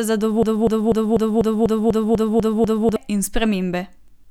zadovoljni, in spremembe.